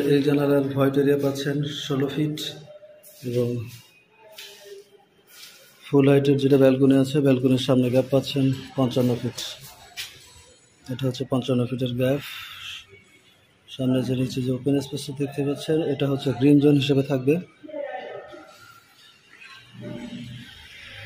এই general white area পাচ্ছেন ষোলো ফিট এবং ফুল হাইটের যেটা ব্যালকনি আছে ব্যালকনির সামনে গ্যাপ পাচ্ছেন পঞ্চান্ন ফিট এটা হচ্ছে পঞ্চান্ন ফিটের গ্যাপ সামনে যে নিচে যে ওপেন স্পেস দেখতে পাচ্ছেন এটা হচ্ছে গ্রিন জোন হিসেবে থাকবে